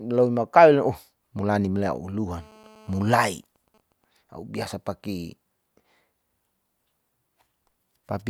makail oh mulni mulai a'u luan mulai a;u biasa paki